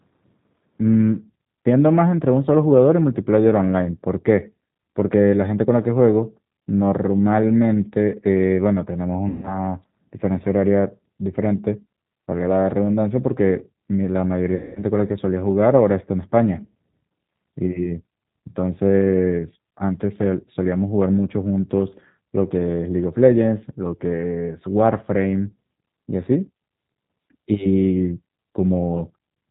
Mm, tiendo más entre un solo jugador y multiplayer online. ¿Por qué? Porque la gente con la que juego, normalmente, eh, bueno, tenemos una diferencia horaria diferente, valga la redundancia, porque mi- la mayoría gente con la que solía jugar ahora está en España. Y entonces, antes se- solíamos jugar mucho juntos lo que es League of Legends, lo que es Warframe y así. Y como